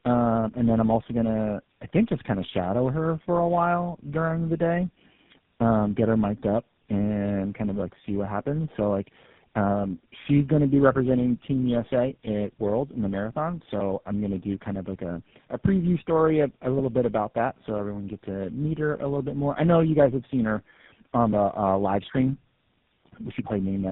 Um, and then I'm also going to, I think, just kind of shadow her for a while during the day, um, get her mic'd up and kind of like see what happens. So, like, um, she's going to be representing Team USA at Worlds in the marathon. So, I'm going to do kind of like a, a preview story, a, a, little bit about that. So, everyone get to meet her a little bit more. I know you guys have seen her on the uh, live stream we should play name that